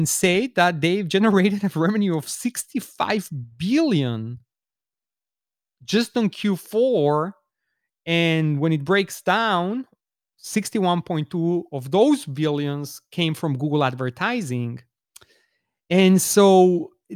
say that they've generated a revenue of 65 billion just on Q4. And when it breaks down, 61.2 of those billions came from Google advertising. And so,